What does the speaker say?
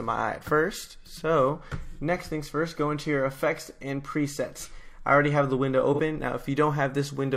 my eye at first. So next things first, go into your effects and presets. I already have the window open. Now, if you don't have this window